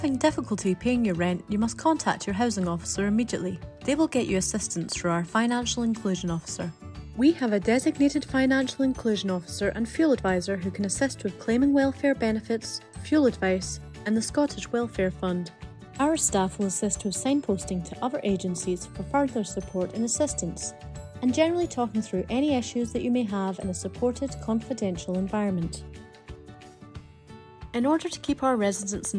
difficulty paying your rent, you must contact your housing officer immediately. They will get you assistance through our Financial Inclusion Officer. We have a designated Financial Inclusion Officer and Fuel Advisor who can assist with claiming welfare benefits, fuel advice, and the Scottish Welfare Fund. Our staff will assist with signposting to other agencies for further support and assistance, and generally talking through any issues that you may have in a supported, confidential environment. In order to keep our residents